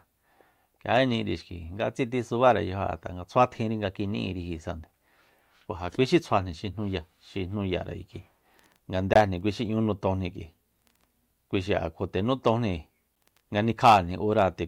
k'iají ni'íri xki nga tsiti subáre yajo'e tanga tsjuatinri nga kini'íri jíisa ku ja kui xi tsjuajni xi jnúyáa- xi jnúyáa kik'ui ngandejni kui xi nñu nutonjni k'ui kui xi'a kjo nde nutojni nga nikja'ajni ura nde